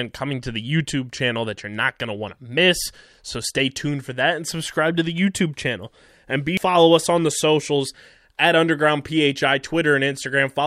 coming to the YouTube channel that you're not going to want to miss. So stay tuned for that and subscribe to the YouTube channel. And be follow us on the socials at Underground PHI, Twitter and Instagram. Follow